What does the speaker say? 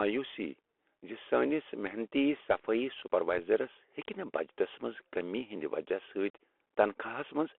مایوسی ز سٲنس محنتی صفٲیی سپروائزرس ہیکہٕ نہٕ بجٹس منٛز کمی ہٕنٛد وجہ سۭتۍ تنخواہس منٛز